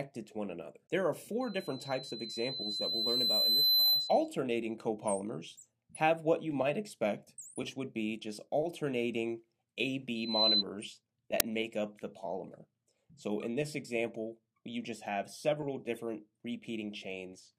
to one another. There are four different types of examples that we'll learn about in this class. Alternating copolymers have what you might expect, which would be just alternating AB monomers that make up the polymer. So in this example, you just have several different repeating chains